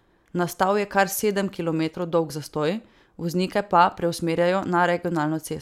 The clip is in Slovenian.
Nastal je kar sedem kilometrov dolg zastoj, voznike pa preusmerjajo na regionalno